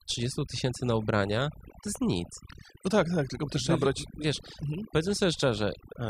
e, tysięcy na ubrania to jest nic. No tak, tak, tylko też trzeba brać... Wiesz, mhm. powiedzmy sobie szczerze,